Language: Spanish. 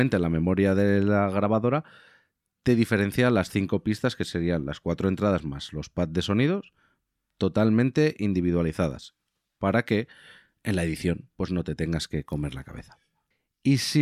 en la memoria de la grabadora, te diferencia las cinco pistas que serían las cuatro entradas más los pads de sonidos totalmente individualizadas para que en la edición pues no te tengas que comer la cabeza. Y